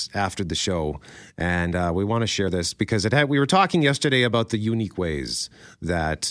after the show. And uh, we want to share this because it had, we were talking yesterday about the unique ways that